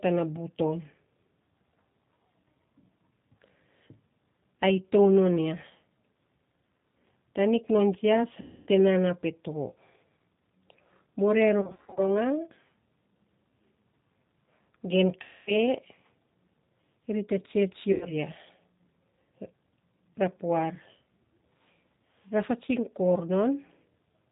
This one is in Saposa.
naa buton ai tounon ya, tanik non jias te nan naa peto. Bore ror fororagan, gen ri te tsetsior ya ra puar, rafasiny koor non,